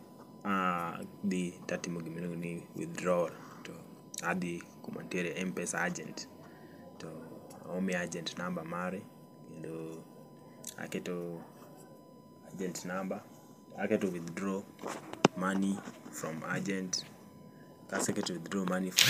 adhi tatimo gima iluongo ni withdrawal to adhi kuma nitiere mpesa agent to omiya agent number mare kendo aketo agent number, aketo withdraw money from agent. Kaseketo withdraw money from